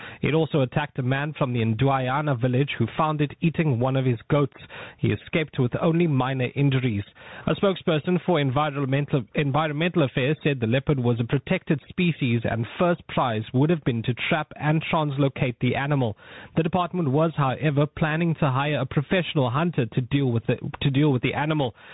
It also attacked a man from the Nduayana village who found it eating one of his goats. He escaped with only minor injuries. A spokesperson for environmental, environmental affairs said the leopard was a protected species and first prize would have been to trap and translocate the animal. The department was, however, planning to hire a professional hunter to deal with the, to deal with the animal.